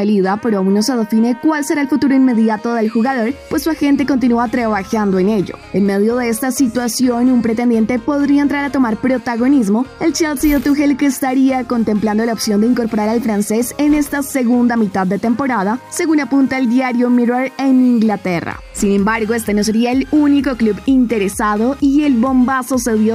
salida, pero aún no se define cuál será el futuro inmediato del jugador, pues su agente continúa trabajando en ello. En medio de esta situación, un pretendiente podría entrar a tomar protagonismo, el Chelsea de Tuchel que estaría contemplando la opción de incorporar al francés en esta segunda mitad de temporada, según apunta el diario Mirror en Inglaterra. Sin embargo, este no sería el único club interesado y el bombazo se dio